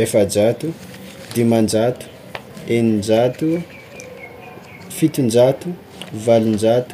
efajato, dimanjato, eninjato, fitonjato, valonjato,